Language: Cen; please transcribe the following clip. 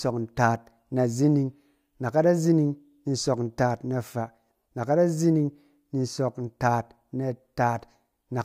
nsɔk ntaat na zining, anakat azining ni nsɔk ntaat na faa, anakat azining ni nsɔk ntaat na taat, anakat